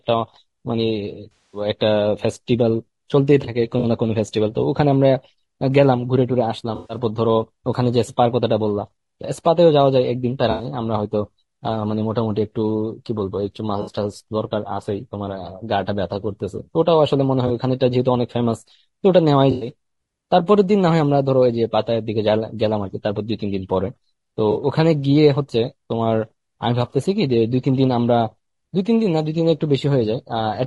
একটা মানে একটা ফেস্টিভ্যাল চলতেই থাকে কোনো না কোনো ফেস্টিভ্যাল তো ওখানে আমরা গেলাম ঘুরে টুরে আসলাম তারপর ধরো ওখানে যে স্পার কথাটা বললাম স্পাতেও যাওয়া যায় একদিন প্যারা নেই আমরা হয়তো আহ, মানে মোটামুটি একটু কি বলবো একটু মাসাজ টাসাজ দরকার আছেই তোমার আহ, গাটা ব্যথা করতেছে তো ওটাও আসলে মনে হয় ওখানেটা যেহেতু অনেক ফেমাস তো ওটা নেওয়াই তারপরের দিন না হয় আমরা ধরো ওই যে পাতায়ের দিকে যালা- গেলাম আর কি তারপর দুই তিন দিন পরে তো ওখানে গিয়ে হচ্ছে তোমার আমি ভাবতেছি কি যে দুই তিন দিন আমরা দুই তিন দিন না দুই তিন দিন একটু বেশি হয়ে যায় আহ